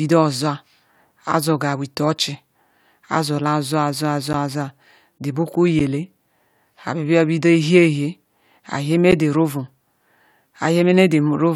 biduh zoa ayi zoga with ochi ayi zola ƶo-a ƶo-a ƶo-a the beku yele ayi bia bedoh nhie- hie ayi nheme the oven ayi nhemene the nem